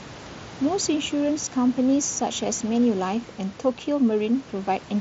most insurance companies such as Manulife and Tokio marine provide